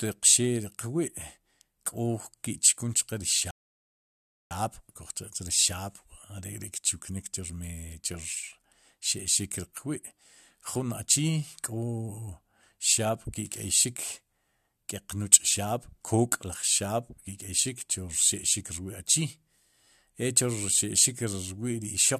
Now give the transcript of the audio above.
xtiq xe'e riq wi'k 'o ke chkun chqe ri xaab' kujcha chere ri xaab' are'kri'kchuknik chu rxe'xik riq wi' jun achii k'o xaab'ki'k'eyxik keq nuch'xaab'kook'xaab' ki'k'eyxik keq nuch'xaab'kook'xaab' ki'k'eyxik chu rxe'xik rwi'achii echu rxe'xik rwi' ri ixoq